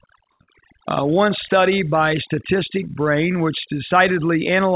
Uh, one study by Statistic Brain, which decidedly